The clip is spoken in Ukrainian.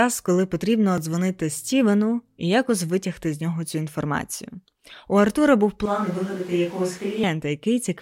час, коли потрібно дзвонити Стівену і якось витягти з нього цю інформацію. У Артура був план вигадати якогось клієнта, який